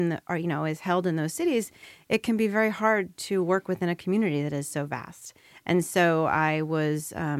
the, or, you know, is held in those cities, it can be very hard to work within a community that is so vast. And so I was um,